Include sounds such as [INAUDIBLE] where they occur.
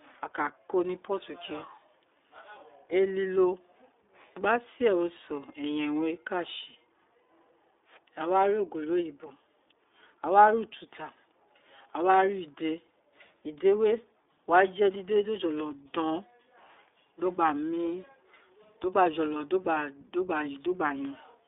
akre ko ni pot ke [NOISE] elilo ti a gba sē eroso eyen ka sē a wa ra ogolo yibo, awa ra ututa, awa ra ide, ide ̄ we, wa je dilde wē do jo̱lo do̱n do gba mu do gba jo̱lo, do gba yọn